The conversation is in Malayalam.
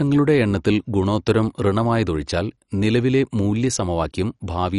വർഷങ്ങളുടെ എണ്ണത്തിൽ ഗുണോത്തരം ഋണമായതൊഴിച്ചാൽ നിലവിലെ മൂല്യസമവാക്യം ഭാവിയിലെ